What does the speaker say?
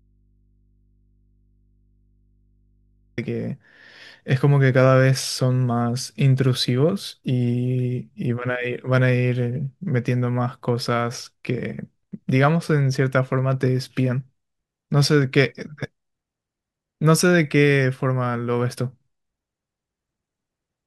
de que es como que cada vez son más intrusivos y, y van a ir, van a ir eh, metiendo más cosas que, digamos, en cierta forma te espían. No sé de qué, no sé de qué forma lo ves tú.